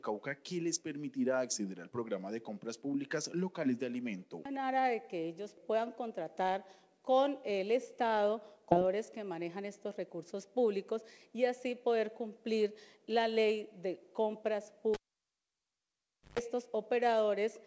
Cauca que les permitirá acceder al programa de compras públicas locales de alimento. En de que ellos puedan contratar con el Estado operadores que manejan estos recursos públicos y así poder cumplir la ley de compras Estos operadores